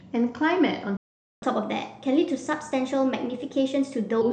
and climate on top of that can lead to substantial magnifications to those